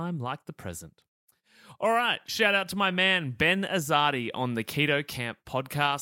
like the present. All right. Shout out to my man, Ben Azadi, on the Keto Kamp podcast.